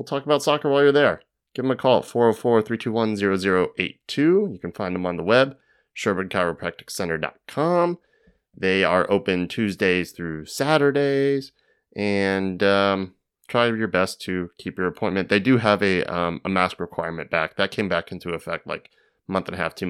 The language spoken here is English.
talk about soccer while you're there. Give them a call at 404 321 0082. You can find them on the web SherwoodChiropracticCenter.com. They are open Tuesdays through Saturdays, and um, try your best to keep your appointment. They do have a um, a mask requirement back that came back into effect like a month and a half, two